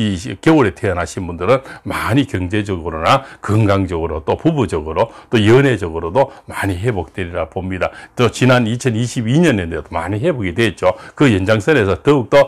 이 겨울에 태어나신 분들은 많이 경제적으로나 건강적으로 또 부부적으로 또 연애적으로 기으로도 많이 회복되리라 봅니다. 또 지난 2022년에도 많이 회복이 됐죠. 그 연장선에서 더욱더